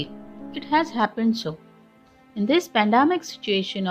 it has happened so. In this pandemic situation of